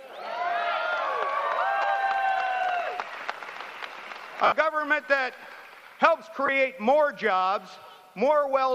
A government that helps create more jobs, more